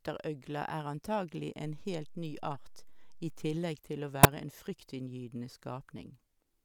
Monsterøgla er antagelig en helt ny art, i tillegg til å være en fryktinngytende skapning.